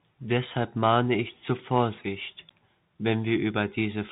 Deshalb mahne ich zur Vorsicht, wenn wir über diese